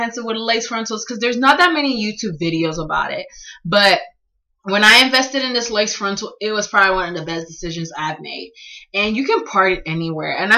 with lace frontals because there's not that many YouTube videos about it, but when I invested in this lace frontal, it was probably one of the best decisions I've made. And you can part it anywhere. And I